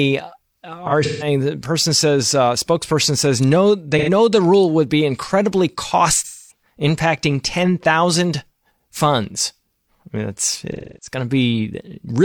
are saying the person says uh, spokesperson says no, they know the rule would be incredibly costly, impacting ten thousand funds I mean, it's it going to be really